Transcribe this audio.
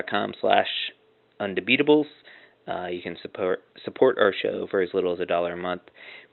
slash undebeatables, uh, you can support support our show for as little as a dollar a month.